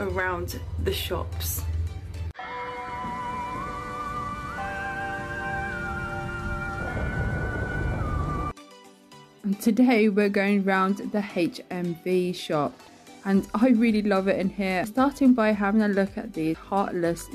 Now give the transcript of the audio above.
around the shops. And today we're going round the HMV shop and I really love it in here. Starting by having a look at these heartless